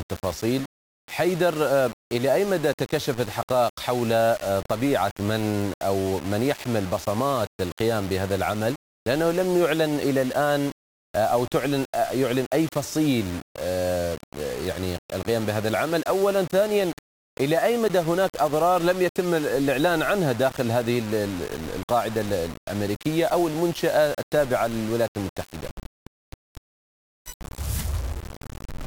التفاصيل. حيدر آه، الى اي مدى تكشفت حقائق حول آه، طبيعه من او من يحمل بصمات القيام بهذا العمل؟ لانه لم يعلن الى الان آه، او تعلن يعلن اي فصيل يعني القيام بهذا العمل اولا، ثانيا الى اي مدى هناك اضرار لم يتم الاعلان عنها داخل هذه القاعده الامريكيه او المنشاه التابعه للولايات المتحده؟